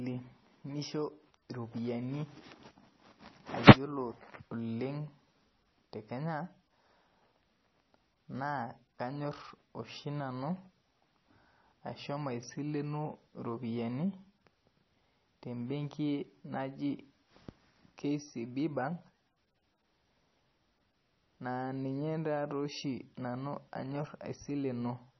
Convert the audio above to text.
neisilenisho iropiyiani ayiolo oleng te kenya naa kanyor oshi nanu ashomo aisilenu iropiyiani tembenki naji kcb bank naaninye taaoshi anyor aisileno